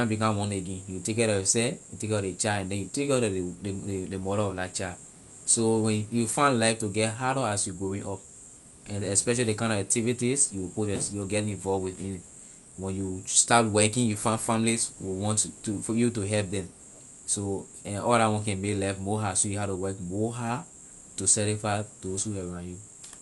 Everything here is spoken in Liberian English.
na become one again you will take care lor yourself take care lor ley child and take care lor ley ley ley mother of la child so when you will find life to get harder as you going up especially ley kind na activity you will put yours- you wil get involve within when start working you families will want to for you to help them so and all la one can make life more hard so you have to work more hard for you satisfy those who around you.